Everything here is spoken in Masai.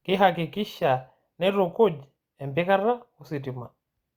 Keihakikisha neitukuj empikata o sitima